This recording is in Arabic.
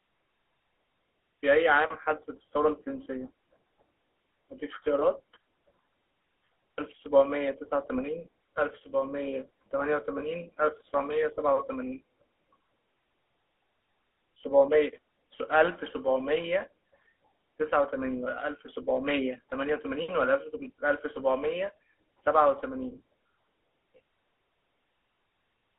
في اي عام حدثت الثوره الفرنسيه أديك اختيارات 1789 1788 1787 700 1789 ولا 1788 ولا 1787